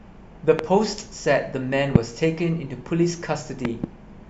the post said the man was taken into police custody